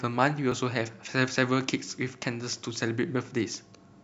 the month we also have several cakes with candles to celebrate birthdays